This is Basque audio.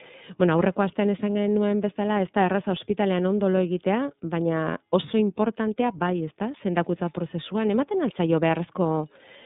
Bueno, aurreko astean esan genuen bezala, ez da erraza ospitalean ondolo egitea, baina oso importantea bai, ez da, sendakutza prozesuan, ematen altzaio beharrezko